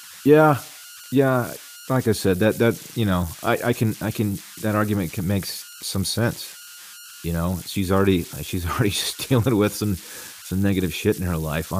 yeah. Yeah. Like I said, that, that, you know, I, I can, I can, that argument can, makes some sense. You know, she's already, she's already just dealing with some, some negative shit in her life. Why